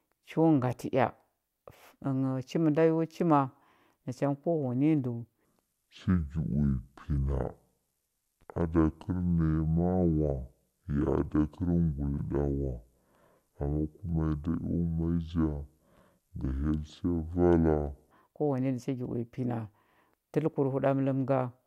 cho ngatə ea fə ənghəu chin nda yo chima kowane ndəu cha gi uya pi na a da kəl naya ma a wa ya a da kəl nguli ɗa wa ama ku ma i nda eo ma i ja ga hyella vala kowane ndə cha uya pi na təlkur huɗamə́ləm nga